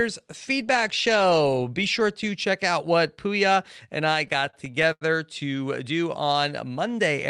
feedback show, be sure to check out what Pooya and I got together to do on Monday